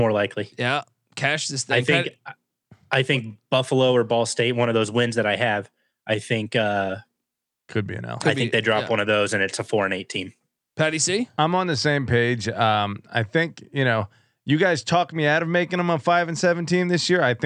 more likely. Yeah, cash this thing. I think I think Buffalo or Ball State, one of those wins that I have. I think uh, could be an L. I think be, they drop yeah. one of those, and it's a four and eight team. Patty C, I'm on the same page. Um, I think you know you guys talked me out of making them a five and seven team this year. I think